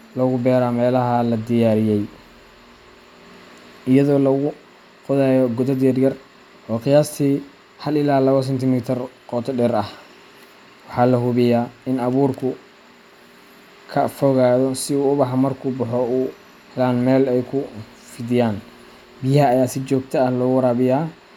loogu beeraa meelaha la diyaariyey, iyadoo lagu qodayo godad yar yar oo qiyaastii hal ila labo sentimitar qoto dheer ah. Waxaa la hubiyaa in abuurku kala fogaado si ubaxa markuu baxo u helaan meel ay ku fidiyaan. Biyaha ayaa si joogto ah loogu waraabiyaa,